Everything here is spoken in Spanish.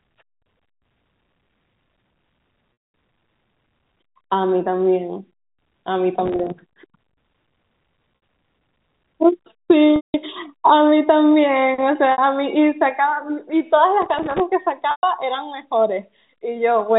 A mí también, a mí también. Sí, a mí también, o sea, a mí, y sacaba, y todas las canciones que sacaba eran mejores. Y yo,